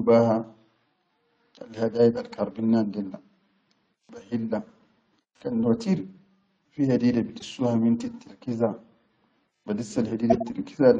baha al hadayid alkarbinnen del da, bahilla, kan watir fi hedide bidissuha min tit tirkiza, badissa hedide tirkiza